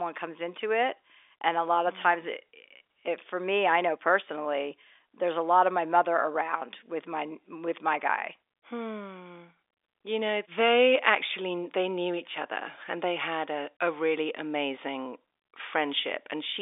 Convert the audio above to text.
comes into it, and a lot of mm-hmm. times it, it for me, I know personally, there's a lot of my mother around with my with my guy. Hmm. You know, they actually they knew each other and they had a, a really amazing friendship. And she